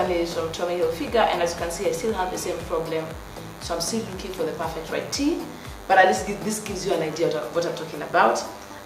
one is from Tommy Hilfiger. And as you can see, I still have the same problem so I'm still looking for the perfect right tee, but at least this gives you an idea of what I'm talking about.